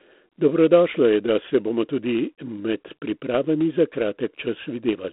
Dobrodošlo je, da se bomo tudi med pripravami za kratek čas videvali.